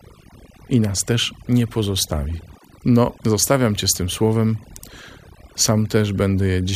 I nas też nie pozostawi. No, zostawiam Cię z tym słowem. Sam też będę je